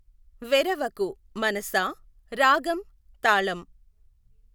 వెఱవకు మనసా రాగం తాళం